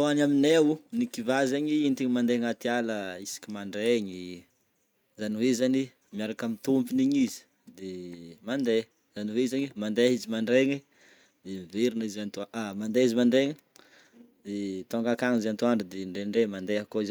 agny amine ô, ny kivà zegny hoentina mandeha agnaty ala isaky mandregny zany hoe zany miaraka amin'ny tompony igny izy de mandé zany hoe zany mandé izy mandregny de miverigna izy atoandro a izy mande izy mandraigny igny de tonga akagny izy atoandro de ndraindray mandeha koa izy